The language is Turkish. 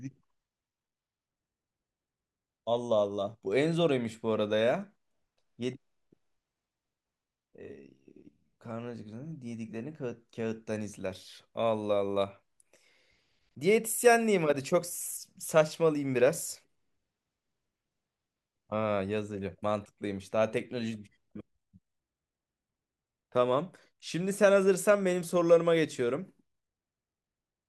Yedik. Allah Allah. Bu en zoruymuş bu arada ya. Yedi, e, karnı acıkınca yediklerini kağıt, kağıttan izler. Allah Allah. Diyetisyenliğim hadi çok s- saçmalıyım biraz. Aa yazılı. Mantıklıymış. Daha teknoloji. Tamam. Şimdi sen hazırsan benim sorularıma geçiyorum.